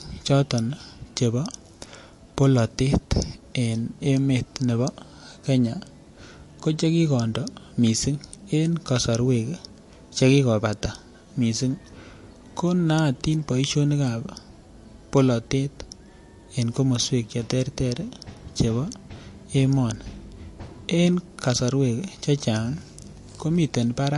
choton chebo bolotet en emet nebo Kenya ko chekikondo mising en kosorwek chekikobata mising ko nootin boishonikab bolotet en komoswek cheterter chebo emoni en kasarwek chechang komiten barak